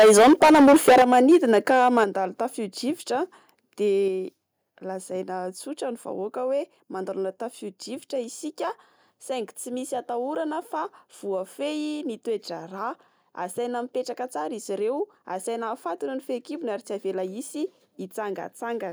izao no mpanamory fiaramanidina ka mandalo tafio-drivotra. De lazaina tsotra ny vahoaka hoe mandalo anah- tafio-drivotra isika, saingy tsy misy ataorana fa voafehy ny toe-draharaha. Asaina mipetraka tsara izy ireo, asaina afatony ny fe-kibony ary tsy avela hisy hitsangatsangana.